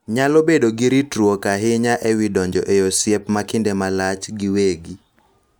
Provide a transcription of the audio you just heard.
Nyalo bedo gi ritruok ahinya e wi donjo e osiep ma kinde malach giwegi